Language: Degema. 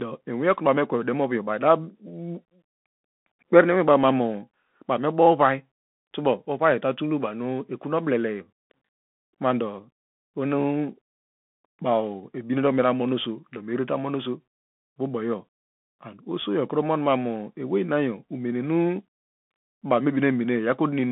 do inwi okunu ba wqe udem nu baw eda kper inwi baw manu otatul ekun oblele yo mando ohonu ohonu baw ebienete okunmete mon oso do merere ta mon oso buboyo ard osoyo okunu mon mamu ewey nanyo umene nu baw me bine emeneyo eyakotinum